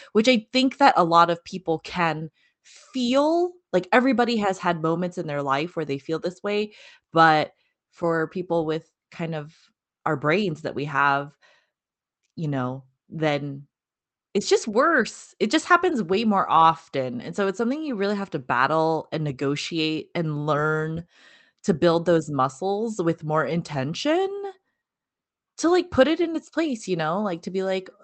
which i think that a lot of people can feel like everybody has had moments in their life where they feel this way but for people with kind of our brains that we have you know then it's just worse. It just happens way more often. And so it's something you really have to battle and negotiate and learn to build those muscles with more intention to like put it in its place, you know, like to be like,